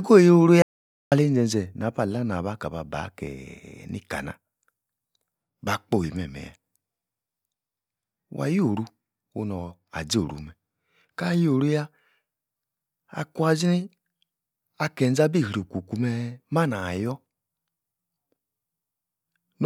Wah-go yoru ali-zen-zen nah bah la nah bakaba bah-keeeeh nikana? bah-kpoi meh-meh yah, wah-yoru onor'h azoru-meh, ayoru-yah, akuan zini akeze-abi-ruku-ku meeh mah-nayor?